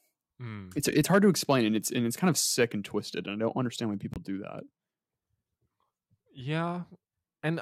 Mm. It's it's hard to explain, and it's and it's kind of sick and twisted, and I don't understand why people do that. Yeah, and